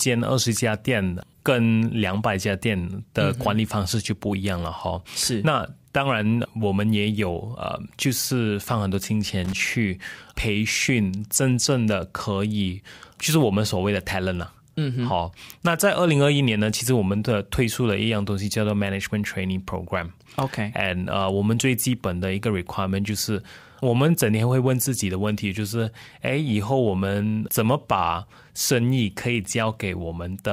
间、二十家店跟两百家店的管理方式就不一样了哈。是那。当然，我们也有呃，就是放很多金钱去培训真正的可以，就是我们所谓的 talent 啊。嗯，好，那在二零二一年呢，其实我们的推出了一样东西叫做 management training program。OK，and 呃，我们最基本的一个 requirement 就是。我们整天会问自己的问题，就是：哎，以后我们怎么把生意可以交给我们